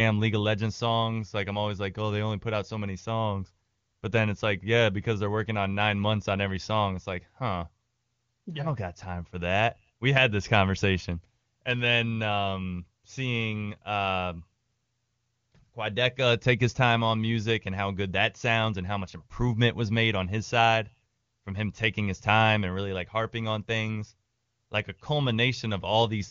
damn League of Legends songs. Like I'm always like, oh, they only put out so many songs, but then it's like, yeah, because they're working on nine months on every song. It's like, huh, yeah. I don't got time for that. We had this conversation, and then um, seeing uh, Quadeca take his time on music and how good that sounds, and how much improvement was made on his side from him taking his time and really like harping on things, like a culmination of all these